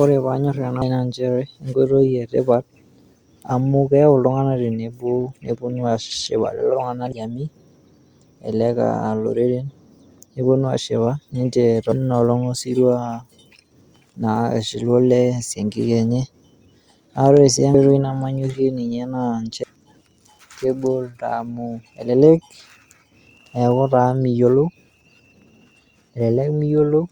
Kore paanyorr enabaye naa inchere, nkoitoi etipat amu keyau ltungana tenebo nponu ashipa ltungana jamii elelek aa loreren, neponu aashipa ninche te nenia olong esirrua naa eshilu olee seenkei enye ,naa ore si oitoi nemanyorrie ninye naa inchere kegol taaa amu elelek eaku taa miyiolou, elelek imiyiolou